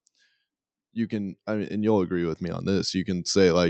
you can I mean and you'll agree with me on this, you can say like